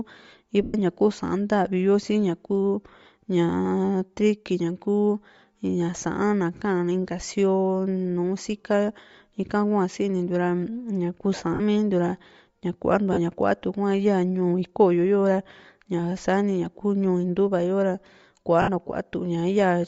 iva ña kuu Sa'an ndavi yo si ña kuu ñaa triqui ña ku ña Sa'an na´a inka sio nùù síkaa ika hua sinintiu ra ña ku Sa'an miintiu ra ña kuantua ña kuatu hua iya ñuu ikoyo yo´ra ñaa sani ña kuu ñuu intuba yo ra kuantua kuatu ña ña iyaa